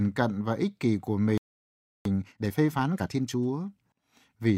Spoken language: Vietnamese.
cận và ích kỷ của mình để phê phán cả Thiên Chúa. Vì